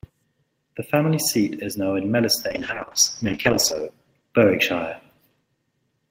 The family seat now is Mellerstain House, near Kelso, Berwickshire.